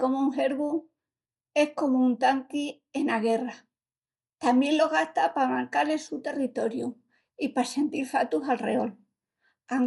comu un xergu, es comu un tanqui ena guerra. Tamién los gastan pa marcal el su territoriu i pa sentil fatus alreol.